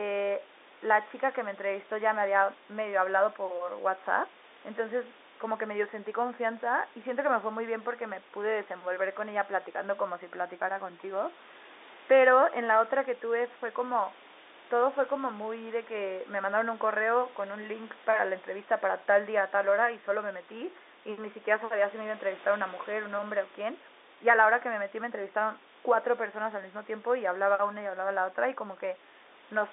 eh, la chica que me entrevistó ya me había medio hablado por WhatsApp. Entonces, como que medio sentí confianza y siento que me fue muy bien porque me pude desenvolver con ella platicando como si platicara contigo. Pero en la otra que tuve fue como, todo fue como muy de que me mandaron un correo con un link para la entrevista para tal día, a tal hora y solo me metí y ni siquiera sabía si me iba a entrevistar una mujer, un hombre o quién. Y a la hora que me metí me entrevistaron cuatro personas al mismo tiempo y hablaba una y hablaba la otra y como que, no